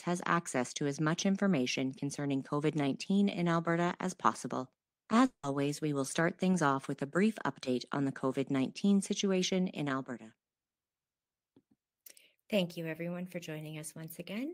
has access to as much information concerning COVID 19 in Alberta as possible. As always, we will start things off with a brief update on the COVID 19 situation in Alberta. Thank you, everyone, for joining us once again.